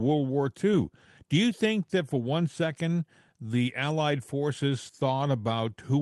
World War II. Do you think that for one second the Allied forces thought about who